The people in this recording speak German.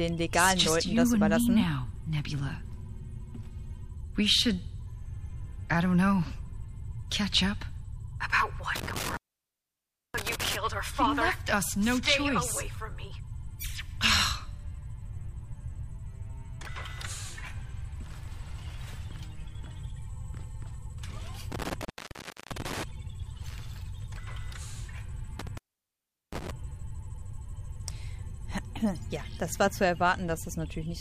den legalen Leuten das überlassen. Now, Nebula. We should I don't know catch up? About what, killed her father? They left us no Stay choice. away from me. Ja, das war zu erwarten, dass das natürlich nicht